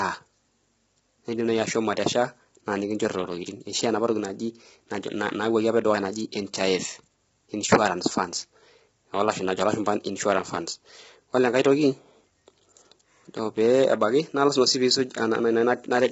naaji SHA edim naaji ashomo tee SHA naa nikinjori lelo keeashu enapa toki edukuya naaji NHIF ore enkae toki pee ekibaiki naa lasima pee esuj